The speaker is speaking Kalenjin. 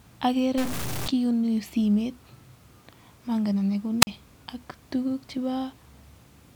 simet ak [bangilit]